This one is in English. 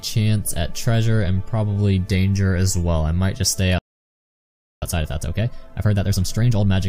chance at treasure, and probably danger as well. I might just stay outside if that's okay. I've heard that there's some strange old magic